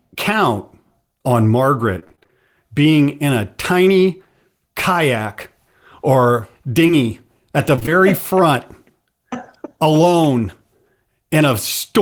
count on Margaret being in a tiny kayak or dinghy at the very front alone in a stormy